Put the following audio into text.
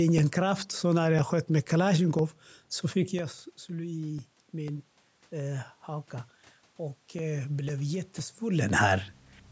ingen kraft, så när jag sköt med Kalashnikov så fick jag slå i min eh, haka och eh, blev jättesvullen här.